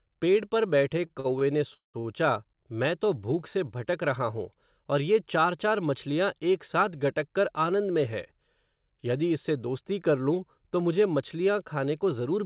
पेड़ पर बैठे कौए ने सोचा, मैं तो भूख से भटक रहा हूँ, और ये चार-चार मछलियां एक साथ गटक कर आनंद में है. यदि इससे दोस्ती कर लूं, तो मुझे मछलियां खाने को ज़रूर